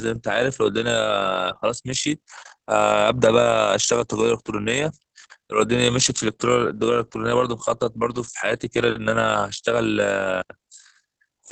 زي ما انت عارف لو الدنيا خلاص مشيت آه، ابدا بقى اشتغل تجاره الكترونيه لو الدنيا مشيت في الإلكترو- التجاره الالكترونيه برضو بخطط برضو في حياتي كده ان انا هشتغل